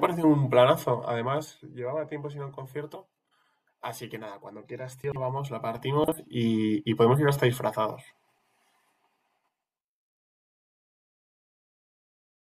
parece un planazo. Además, llevaba tiempo sin un concierto. Así que nada, cuando quieras, tío, vamos, la partimos y, y podemos ir hasta disfrazados.